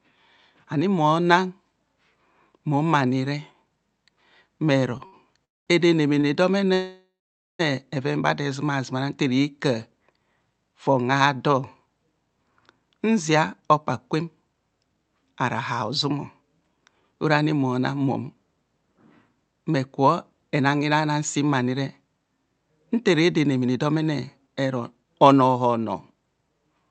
ani mona mony anire ero ede henemene domene bheven ba do ezumazu mana nte rekar fon ado nzia hopa kwem ara hazum orani mona mum mme kubho ena hino nansim anire ntere de nemene domene ero onohono